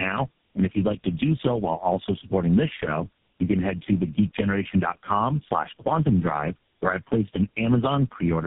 now, and if you'd like to do so while also supporting this show, you can head to thegeekgeneration.com slash quantum drive, where I've placed an Amazon pre order